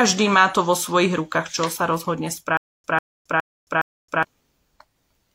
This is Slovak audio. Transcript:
každý má to vo svojich rukách, čo sa rozhodne spraviť